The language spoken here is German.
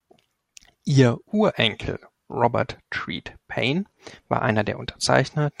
Ihr Urenkel, Robert Treat Paine, war einer der Unterzeichner der